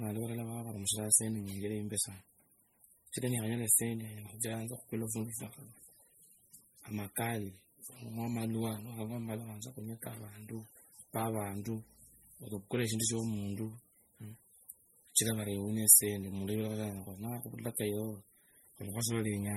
vantu vwala vao varumishiranga tsisendi muyichira impiisana niyakhanyola tsisendi yayanza kutsia khukula fundi fwaa. Amakali okhung’wa malwaa niwanza khunyaka avantu ukhunee akintu onyala khuvukula eshindu shomantu kachira uneetsisandi nakhwakayira uri khulakho sholenyanga